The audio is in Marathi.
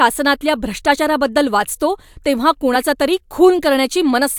शासनातल्या भ्रष्टाचाराबद्दल वाचतो तेव्हा कुणाचा तरी खून करण्याची मनःस्थिती